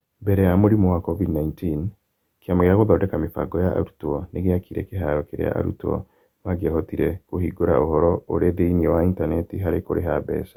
Mbere ya mũrimũ wa COVID-19, Kĩama gĩa Gũthondeka Mĩbango ya Arutwo nĩ gĩaakire kĩhaaro kĩrĩa arutwo mangĩahotire kũhingũra ũhoro ũrĩ thĩinĩ wa intaneti harĩ kũrĩha mbeca